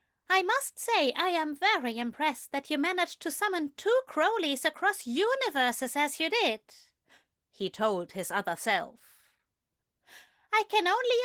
I must say I am very impressed that you managed to summon two Crowleys across universes as you did, he told his other self. I can only